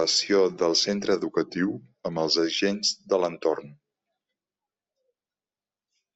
relació del centre educatiu amb els agents de l'entorn.